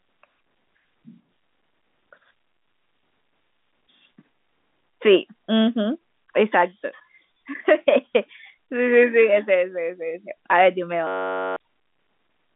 sí. ujú, Exacto. Sí, sí, sí, ese, ese, ese, ese. A ver, dime